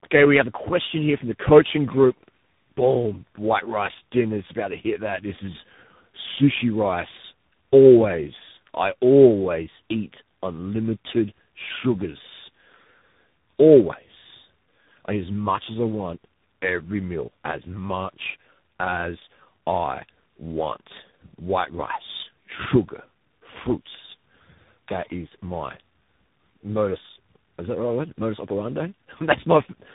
Okay, we have a question here from the coaching group. Boom, white rice dinners about to hit that. This is sushi rice. Always, I always eat unlimited sugars. Always. I eat as much as I want every meal, as much as I want. White rice, sugar, fruits. That is my modus is that right Modus operandi. that's my